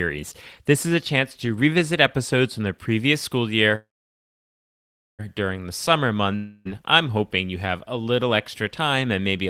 series. This is a chance to revisit episodes from the previous school year during the summer months when I'm hoping you have a little extra time and maybe a